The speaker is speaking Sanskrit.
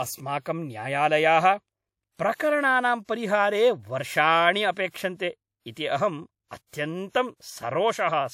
अस्माकं न्यायालयाः प्रकरणानां परिहारे वर्षाणि अपेक्षन्ते इति अहम् अत्यन्तं सरोषः